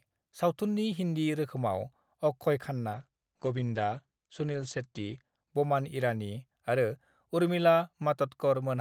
सावथुन्नि हिन्दी रोखोमाव अक्षय खान्ना, गविन्दा, सुनील शेट्टी, बमान ईरानी आरो उर्मिला मातण्डकर